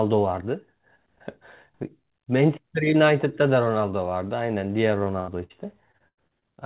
vardı. Manchester United'da da Ronaldo vardı. Aynen diğer Ronaldo işte.